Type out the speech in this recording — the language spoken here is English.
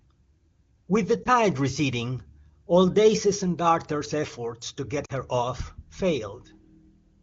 With the tide receding, all "Dace"s and "Darter"s efforts to get her off failed.